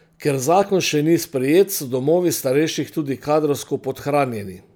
Ker zakon še ni sprejet, so domovi starejših tudi kadrovsko podhranjeni.